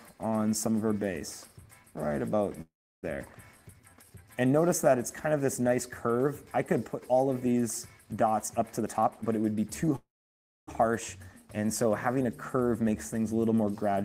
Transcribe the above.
on some of her bass, right about there. And notice that it's kind of this nice curve. I could put all of these dots up to the top, but it would be too harsh. And so having a curve makes things a little more